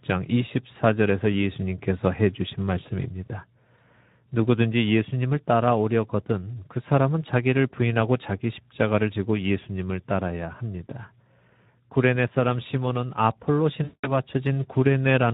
24절에서 예수님께서 해 주신 말씀입니다. 누구든지 예수님을 따라오려거든 그 사람은 자기를 부인하고 자기 십자가를 지고 예수님을 따라야 합니다. 구레네 사람 시몬은 아폴로 신에게 바쳐진 구레네라는